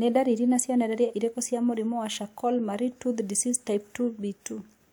Nĩ dariri na cionereria irĩkũ cia mũrimũ wa Charcot Marie Tooth disease type 2B2?